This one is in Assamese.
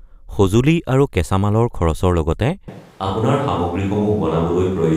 সঁজুলি আৰু কাঁচামালৰ খৰচৰ লগতে আপোনাৰ সামগ্ৰীসমূহ বনাবলৈ প্ৰয়োজন